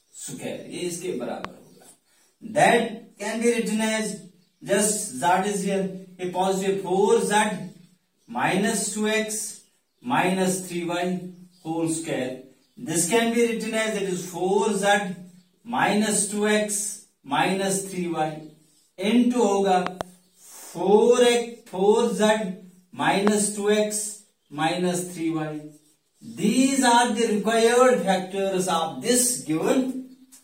ए इसके बराबर होगा that can be written as just z is here ये positive four z minus two x minus three y whole square this can be written as it is four z minus two x minus three y into होगा four x four z x minus three y these are the required factors of this given